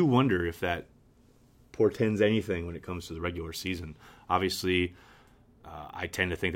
wonder if that portends anything when it comes to the regular season. Obviously, uh, I tend to think the